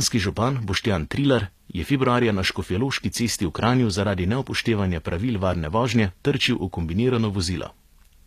Kranjski župan Boštjan Trilar je februarja na Škofjeloški cesti v Kranju zaradi neupoštevanja pravil varne vožnje trčil v kombinirano vozilo.